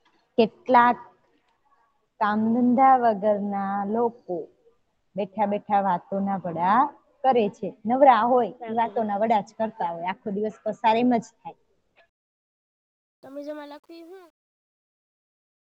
કેટલાક કામધંધા વગરના લોકો બેઠા બેઠા વાતો ના વડા કરે છે નવરા હોય એ વાતો ના વડા જ કરતા હોય આખો દિવસ પસાર એમ જ થાય. તમે જેમાં લખું એ હું